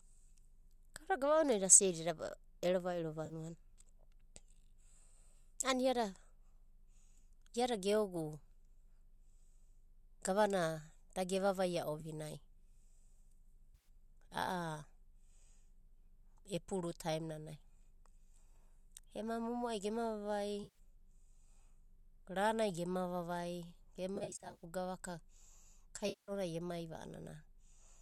A'ada gava ounanai eda sieida edaga vanua na? A'ana iada geogu gavana da gevavaida ovinai a'a epuru taim nanai. Ema momo'ai gema vavai, ranai gema vavai gema isa'aku gavaka kaiaronai emaiva a'anana,